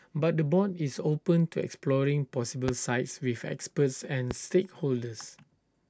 but the board is open to exploring possible sites with experts and stakeholders